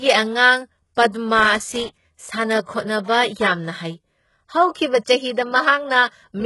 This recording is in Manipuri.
ꯑꯉꯥꯡ ꯄꯗꯃꯥ ꯑꯁꯤ ꯁꯥꯟꯅ ꯈꯣꯠꯅꯕꯗ ꯌꯥꯝꯅ ꯍꯩ꯫ ꯍꯧꯈꯤꯕ ꯆꯍꯤꯗ ꯃꯍꯥꯛꯅ